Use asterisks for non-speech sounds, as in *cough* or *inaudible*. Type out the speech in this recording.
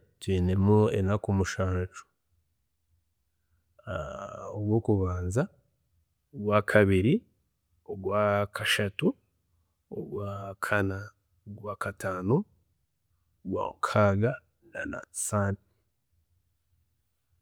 twiinemu enaku mushanju, *hesitation* orwokubanza, orwakabiri, orwakashatu, orwakana, orwakataano, orwamukaaga, na norwa sunday.